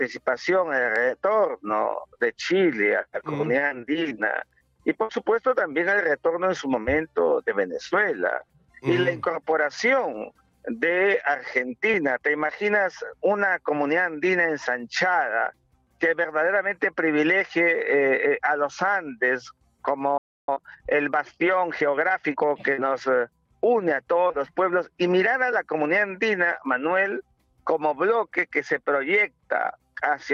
participación, el retorno de Chile a la mm. comunidad andina y por supuesto también el retorno en su momento de Venezuela y la mm. incorporación de Argentina. ¿Te imaginas una comunidad andina ensanchada que verdaderamente privilegie eh, eh, a los Andes como el bastión geográfico que nos une a todos los pueblos y mirar a la comunidad andina, Manuel, como bloque que se proyecta hacia